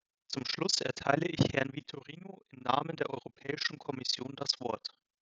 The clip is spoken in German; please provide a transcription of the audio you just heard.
Zum Schluss erteile ich Herrn Vitorino im Namen der Europäischen Kommission das Wort.